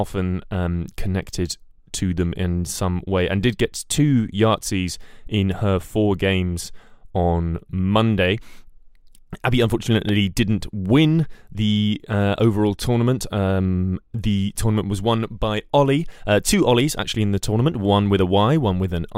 often um, connected to them in some way and did get two Yahtzees in her four games on Monday. Abby unfortunately didn't win the uh, overall tournament. Um, the tournament was won by Ollie. Uh, two Ollies actually in the tournament, one with a Y, one with an